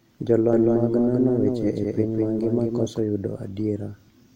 Jolony mag nono weche e piny mangima koso yudo adiera